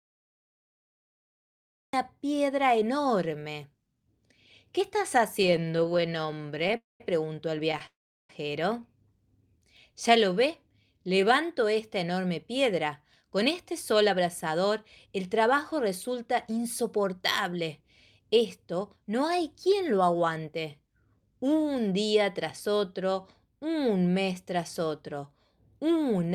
una piedra enorme. ¿Qué estás haciendo, buen hombre? preguntó el viajero. Ya lo ve, levanto esta enorme piedra. Con este sol abrasador el trabajo resulta insoportable. Esto no hay quien lo aguante un día tras otro, un mes tras otro, un